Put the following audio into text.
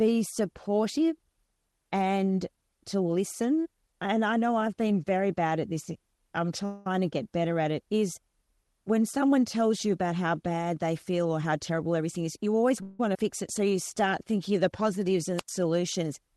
be supportive and to listen. And I know I've been very bad at this. I'm trying to get better at it. Is when someone tells you about how bad they feel or how terrible everything is, you always want to fix it. So you start thinking of the positives and solutions.